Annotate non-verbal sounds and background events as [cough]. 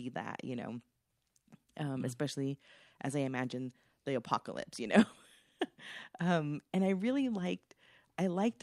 that, you know. Um, mm-hmm. especially as I imagine the apocalypse, you know. [laughs] um, and I really liked I liked